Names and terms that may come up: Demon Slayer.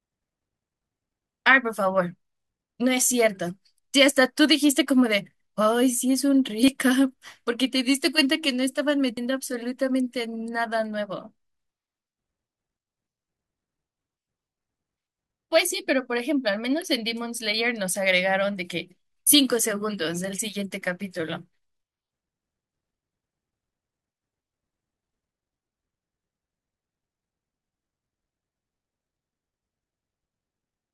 Ay, por favor, no es cierto. Sí, hasta tú dijiste como de, ay, sí es un recap, porque te diste cuenta que no estaban metiendo absolutamente nada nuevo. Pues sí, pero por ejemplo, al menos en Demon Slayer nos agregaron de que cinco segundos del siguiente capítulo.